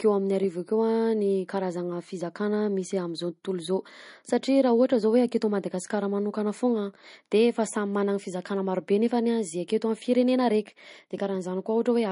akeo amin'ny arivo akeo a ny karazagna fizakagna misy amin'izao tontolo zao satria raha ohatra zao hoe aketo madagasikara manokana foagna de efa magnana fizakana maro be nefa zay aketo a firenena araiky de karaha zany ko ohatra hoe